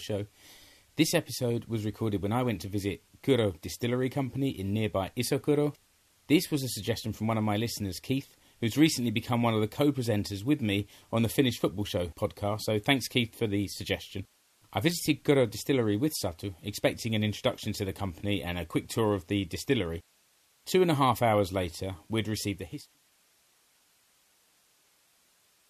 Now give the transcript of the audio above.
show. This episode was recorded when I went to visit Kyrö Distillery Company in nearby Isokyrö. This was a suggestion from one of my listeners, Keith, who's recently become one of the co presenters with me on the Finnish Football Show podcast, so thanks, Keith, for the suggestion. I visited Kyrö Distillery with Satu, expecting an introduction to the company and a quick tour of the distillery. Two and a half hours later, we'd received a history lesson about the village of Isokyrö learned